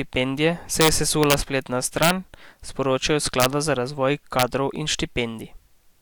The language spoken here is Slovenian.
štipendije se je sesula spletna stran, sporočajo s sklada za razvoj kadrov in štipendij.